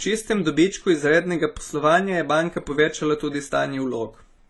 čistem dobičku iz rednega poslovanja je banka povečala tudi stanje vlog.